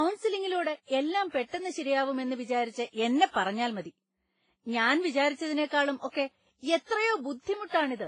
കൗൺസിലിങ്ങിലൂടെ എല്ലാം പെട്ടെന്ന് ശരിയാവും എന്ന് വിചാരിച്ച എന്നെ പറഞ്ഞാൽ മതി. ഞാൻ വിചാരിച്ചതിനെക്കാളും ഒക്കെ എത്രയോ ബുദ്ധിമുട്ടാണ് ഇത്.